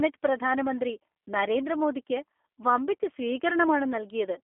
senate പ്രധാനമന്ത്രി നരേന്ദ്ര മോദിക്ക് വമ്പിച്ച സ്വീകരണമാണ് നൽകിയത്;